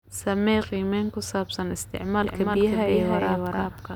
Samee qiimeyn ku saabsan isticmaalka biyaha ee waraabka.